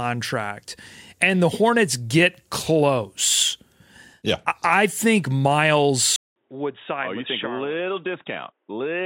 contract, and the Hornets get close yeah. I, I think Miles would sign oh, with think Charlotte. A little discount, little,